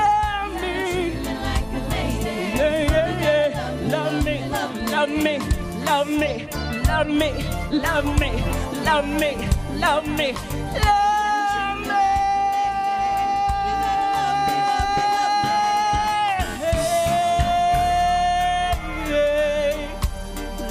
love me, love me, love me, love me, love me, love me, love me.